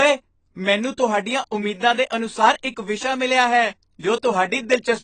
ਓਏ, ਮੈਨੂੰ ਤੁਹਾਡੀਆਂ ਉਮੀਦਾਂ ਦੇ ਅਨੁਸਾਰ ਇੱਕ ਵਿਸ਼ਾ ਮਿਲਿਆ ਹੈ ਜੋ ਤੁਹਾਡੀ ਦਿਲਚਸਪੀ